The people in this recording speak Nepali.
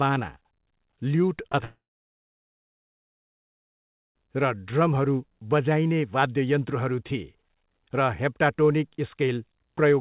वाना, ल्युट अथवा र ड्रमहरू बजाइने वाद्ययन्त्रहरू थिए र हेप्टाटोनिक स्केल प्रयोग